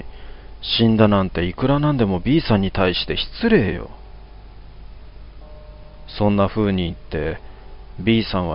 死んだなんていくらなんでも B さんに対して失礼よそんな風に言って B さんは